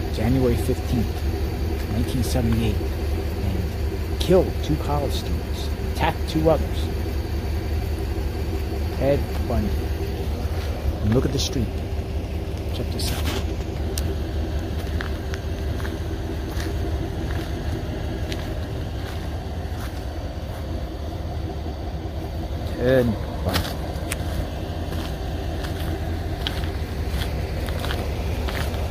January 15th, 1978, and killed two college students, attacked two others. Ted Bundy. And look at the street. Check this out. Ted Bundy.